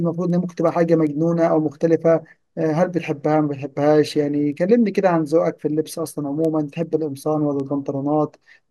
المفروض ان ممكن تبقى حاجه مجنونه او مختلفه آه، هل بتحبها ما بتحبهاش يعني كلمني كده عن ذوقك في اللبس اصلا عموما تحب القمصان ولا البنطلونات